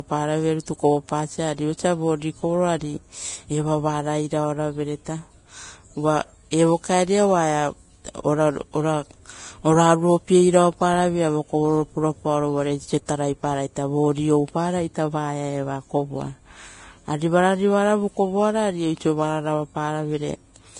rutu koropasa ari vosa moni kovoro, ari ovoa ravairao-ravereita. Uva evo kaeni araita, ora, ora oraaruopie iraopara-veira vokovoro pura paoro urave oiso taraiparaita moni ouparaita vaea eva kovoa. Ari varari oaravu kovoara ari oiso vara ravaparavere